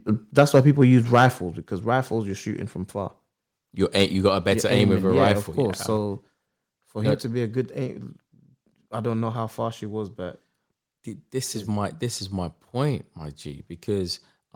that's why people use rifles because rifles you're shooting from far you you got a better aiming, aim with a yeah, rifle of course. Yeah. so for no. him to be a good aim, I don't know how far she was, but this is my this is my point, my G, because